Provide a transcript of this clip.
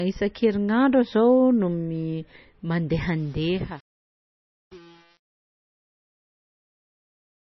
agnisan-kerignandro aho zao no mi- mandehandeha, de laha ohatsy zao hoe atao